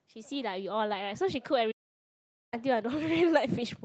she see like we all like right so she cook everyday until I don't really like fishball